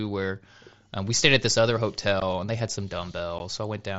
where um, we stayed at this other hotel, and they had some dumbbells. So I went down